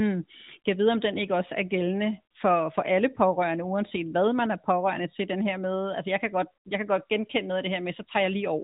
hmm, kan vide, om den ikke også er gældende for, for alle pårørende, uanset hvad man er pårørende til den her med. Altså jeg kan godt, jeg kan godt genkende noget af det her med, så tager jeg lige over